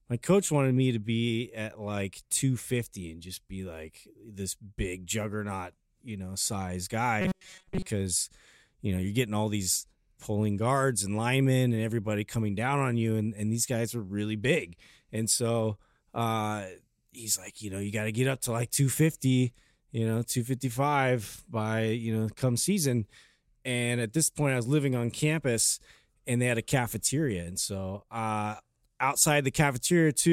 my coach wanted me to be at like 250 and just be like this big juggernaut, you know, size guy because, you know, you're getting all these pulling guards and linemen and everybody coming down on you. And, and these guys were really big. And so uh, he's like, you know, you got to get up to like 250, you know, 255 by, you know, come season. And at this point, I was living on campus and they had a cafeteria. And so uh, outside the cafeteria